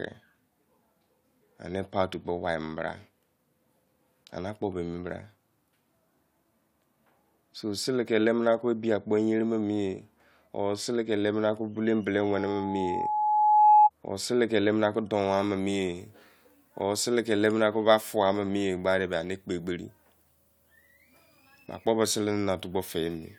pai ra ke wia mu-bra ene akpo emi-bra, or sele ke ene akpo ke wene bulou mu numi-eb, eneme kpegberi akpo sele nanata-kpo fei mene,